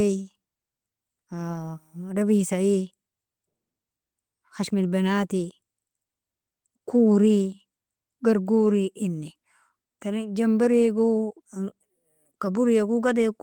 dabisaiee, khashm albanatiee, koriee, gargoriee, iny tar jambary goo, kaboria goo gadiko